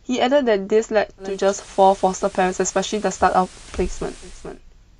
he added that this led to challenges for foster parents especially the start of placement